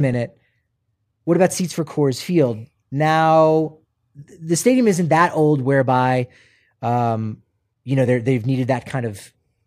minute. What about seats for Coors Field? Now, the stadium isn't that old, whereby, um, you know, they have needed that kind of